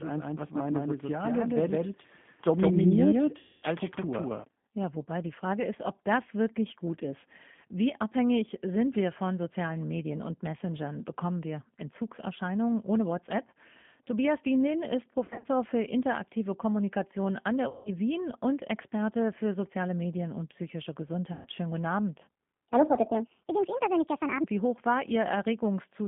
ist eins, was meine soziale Welt dominiert Struktur. Ja, wobei die Frage ist, ob das wirklich gut ist. Wie abhängig sind wir von sozialen Medien und Messengern? Bekommen wir Entzugserscheinungen ohne WhatsApp? Tobias Dienlin ist Professor für interaktive Kommunikation an der Uni Wien und Experte für soziale Medien und psychische Gesundheit. Schönen guten Abend. Hallo, Frau Dittner. Wie ging es Ihnen persönlich gestern Abend? Wie hoch war Ihr Erregungszustand?